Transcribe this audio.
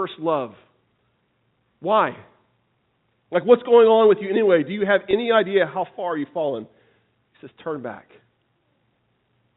first love. Why? Like, what's going on with you anyway? Do you have any idea how far you've fallen? He says, Turn back.